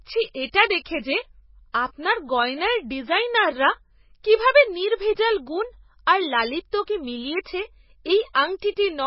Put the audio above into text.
যাচ্ছি এটা দেখে যে আপনার গয়নার ডিজাইনাররা কীভাবে নির্ভেজাল গুণ আর লালিত্যকে মিলিয়েছে এই আংটির